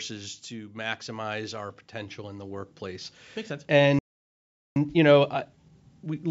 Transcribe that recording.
to maximize our potential in the workplace. Makes sense. And you know, I, we,